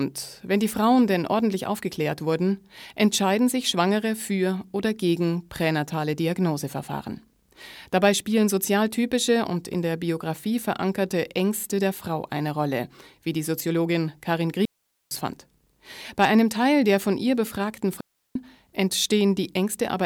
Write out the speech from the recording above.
wenn die Frauen denn ordentlich aufgeklärt wurden, entscheiden sich Schwangere für oder gegen pränatale Diagnoseverfahren. Dabei spielen sozialtypische und in der Biografie verankerte Ängste der Frau eine Rolle, wie die Soziologin Karin Griese herausfand. Bei einem Teil der von ihr befragten Frauen entstehen die Ängste aber